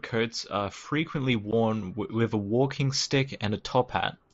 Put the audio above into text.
coats are frequently worn with a walking stick and top hat.